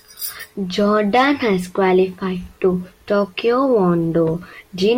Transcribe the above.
Jordan has qualified two taekwondo jin